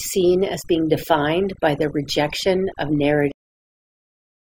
seen as being defined by their rejection of narrative